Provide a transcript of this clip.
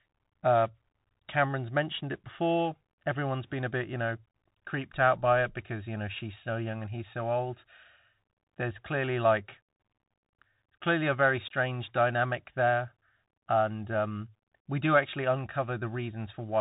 Uh, Cameron's mentioned it before. Everyone's been a bit you know creeped out by it because you know she's so young and he's so old there's clearly like it's clearly a very strange dynamic there, and um, we do actually uncover the reasons for why